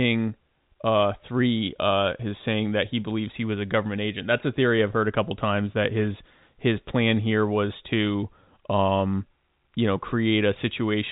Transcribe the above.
King uh 3 uh is saying that he believes he was a government agent. That's a theory I've heard a couple times that his his plan here was to um you know, create a situation